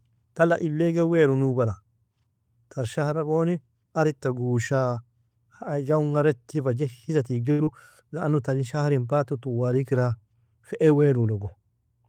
Tala ileag ewairu nubala tar shahara goni arita gushe hajaunga retiba jehiza tigjiru لانه tarin shahrin bata uu tawalikira fa ewirulogo